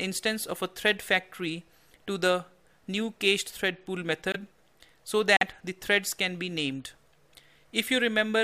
instance of a thread factory to the new cached thread pool method so that the threads can be named. If you remember,